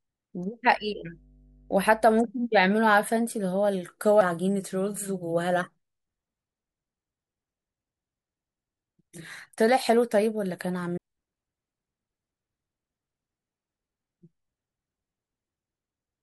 دي حقيقة وحتى ممكن بيعملوا عارفة انتي اللي هو الكور عجينة رز وجواها لحم طلع حلو طيب ولا كان عامل